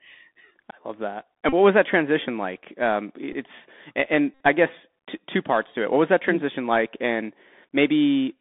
I love that. And what was that transition like? Um, it's and I guess t- two parts to it. What was that mm-hmm. transition like? And maybe